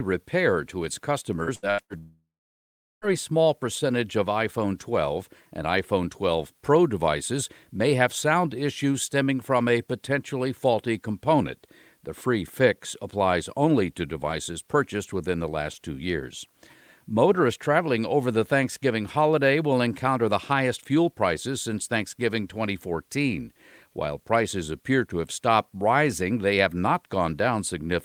repair to its customers after very small percentage of iPhone 12 and iPhone 12 Pro devices may have sound issues stemming from a potentially faulty component. The free fix applies only to devices purchased within the last two years. Motorists traveling over the Thanksgiving holiday will encounter the highest fuel prices since Thanksgiving 2014. While prices appear to have stopped rising, they have not gone down